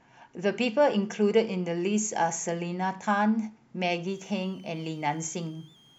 the people included in the list are Selena Tan Maggie Teng and Li Nanxing